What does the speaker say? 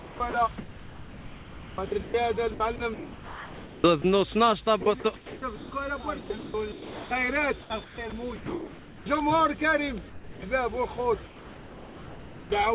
الكولا والرداد المعلم دوزنو 12 طب بص الحمد لله خيرات الخير موجود جمهور كريم الحباب والخوت دعوا